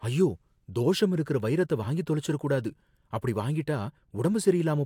ஐயோ! தோஷம் இருக்குற வைரத்த வாங்கித் தொலைஞ்சுடக் கூடாது, அப்படி வாங்கிட்டா உடம்பு சரியில்லாமப்